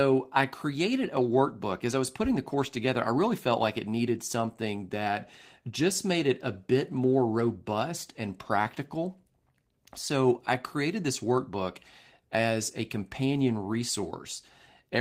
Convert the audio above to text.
So I created a workbook. As I was putting the course together, I really felt like it needed something that just made it a bit more robust and practical. So I created this workbook as a companion resource.